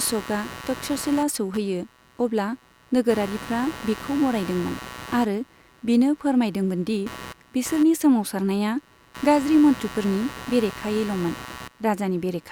अश'कआ तक्षशिला सौहैयो, अब्ला नोगोरारिफ्रा बिखौ बरायदोंमोन आरो बिनो फोरमायदोंमोन दि बिसोरनि सोमावसारनाया गाज्रि मन्त्रिफोरनि बेरेखायैल'मोन, राजानि बरेखायै